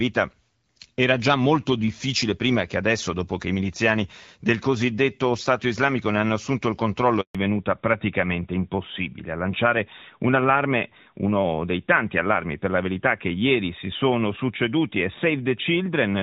vita era già molto difficile prima che adesso, dopo che i miliziani del cosiddetto Stato islamico ne hanno assunto il controllo, divenuta praticamente impossibile. A lanciare un allarme, uno dei tanti allarmi per la verità che ieri si sono succeduti, è Save the Children.